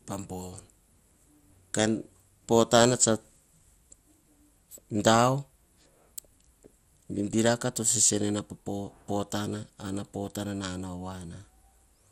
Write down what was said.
pa bon. Potana tsa dao. Bibiraka to sese ene poh pota ana pota nanao viaka.